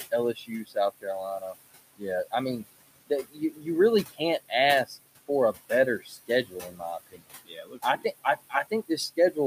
LSU, South Carolina. Yeah, I mean that you, you really can't ask for a better schedule, in my opinion. Yeah, I think I, I think this schedule